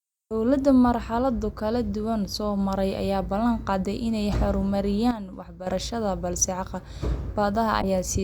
Dowlado marxalado kala duwan soo maray ayaa ballan qaaday in ay horumarinayaan waxbarashada balse caqabadaha ayaa sii